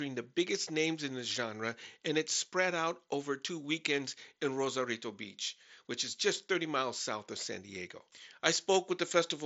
the biggest names in the genre, and it's spread out over two weekends in Rosarito Beach, which is just 30 miles south of San Diego. I spoke with the festival's